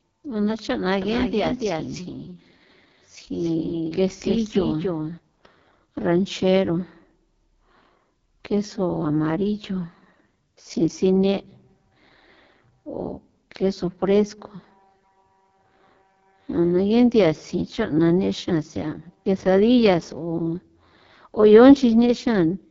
A na cha'na nge nthia tsji tsji quesillo ranchero, queso amarillo, sisine' o queso fresco a na gen nthia si chjana ne'e xan sea quesadillas o yonchi ne'xan